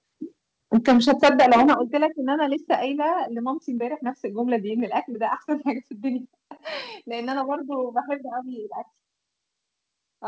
انت مش هتصدق لو انا قلت لك ان انا لسه قايله لمامتي امبارح نفس الجمله دي ان الاكل ده احسن حاجه في الدنيا لان انا برضو بحب قوي